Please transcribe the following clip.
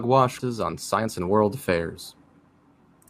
Pugwash on Science and World Affairs.